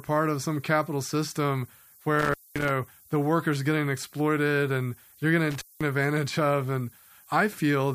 part of some capital system where know the workers getting exploited and you're getting advantage of and I feel